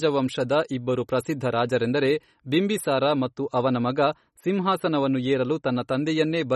ರಾಜವಂಶದ ಇಬ್ಬರು ಪ್ರಸಿದ್ಧ ರಾಜರೆಂದರೆ ಬಿಂಬಿಸಾರ ಮತ್ತು ಅವನ ಮಗ, ಸಿಂಹಾಸನವನ್ನು ಏರಲು ತನ್ನ ತಂದೆಯನ್ನೇ